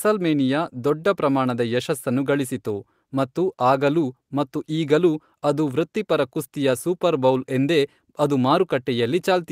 WrestleMania ದೊಡ್ಡ ಪ್ರಮಾಣದ ಯಶಸ್ಸನ್ನು ಗಳಿಸಿತು ಮತ್ತು ಆಗಲೂ ಮತ್ತು ಈಗಲೂ ಅದು ವೃತ್ತಿಪರ ಕುಸ್ತಿಯ ಸೂಪರ್ ಬೌಲ್ ಎಂದೇ ಅದು ಮಾರುಕಟ್ಟೆಯಲ್ಲಿ